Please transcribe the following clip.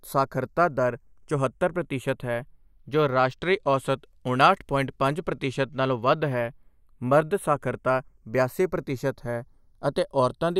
ਸਾਖਰਤਾ ਦਰ ਚੋਹਤੱਰ ਪ੍ਰਤੀਸ਼ਤ ਹੈ, ਜੋ ਰਾਸ਼ਟਰੀ ਔਸਤ ਉਣਾਹਠ ਪੋਇੰਟ ਪੰਜ ਪ੍ਰਤੀਸ਼ਤ ਨਾਲੋਂ ਵੱਧ ਹੈ, ਮਰਦ ਸਾਖਰਤਾ ਬਿਆਸੀ ਪ੍ਰਤੀਸ਼ਤ ਹੈ, ਅਤੇ ਔਰਤਾਂ ਦੀ